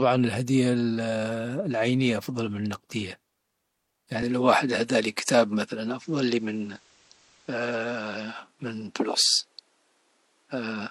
طبعا الهدية العينية أفضل من النقدية. يعني لو واحد أهدى لي كتاب مثلا أفضل من آآ، من فلوس.